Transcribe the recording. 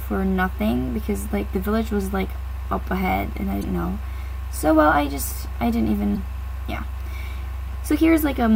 for nothing because like the village was like up ahead and I didn't know. So well, I just, I didn't even, yeah. So here's like a